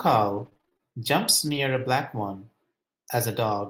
cow jumps near a black one as a dog